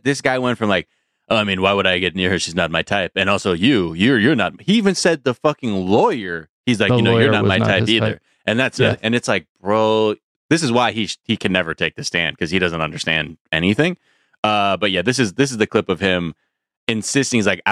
this guy went from like, oh, I mean, why would I get near her? She's not my type, and also you, you're you're not. He even said the fucking lawyer. He's like, the you know, you're not my not type either, type. and that's yeah. it. and it's like, bro, this is why he he can never take the stand because he doesn't understand anything. Uh, but yeah, this is this is the clip of him insisting he's like, I